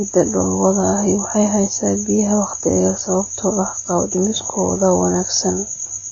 Ciidda dhoobada ahi waxay haysaa biyaha wakhti dheer sababtoo ah qaabdhismeedkooda wanaagsan.